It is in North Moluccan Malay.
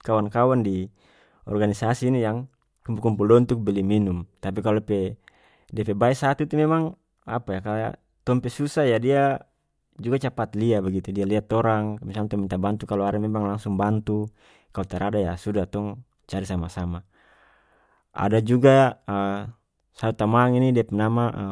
kawan-kawan di organisasi ini yang kumpul-kumpul doi untuk beli minum tapi kalu pe dia pe bae satu itu memang apa yah kaya tong pe susah yah dia juga capat lia begitu dia lia torang misalnya tong minta bantu kalu ada memang langsung bantu kalu tarada ya sudah tong cari sama-sama ada juga saya tamang ini dia pe nama